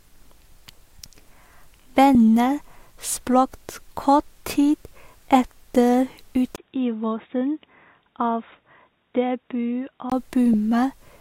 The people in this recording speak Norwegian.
Bandet sprakk kort tid etter utgivelsen av debutalbumet,